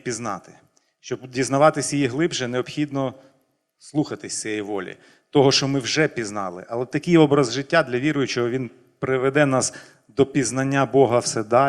пізнати. Щоб дізнаватися її глибше, необхідно слухатись цієї волі, того, що ми вже пізнали. Але такий образ життя для віруючого він приведе нас до пізнання Бога все далі